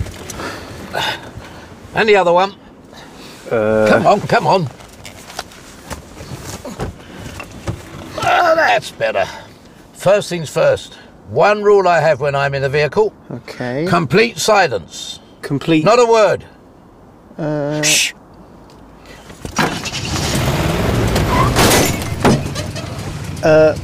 Any other one. Uh... Come on, come on. Oh, that's better. First things first. One rule I have when I'm in a vehicle. Okay. Complete silence. Complete. Not a word. Uh... Shh. Uh,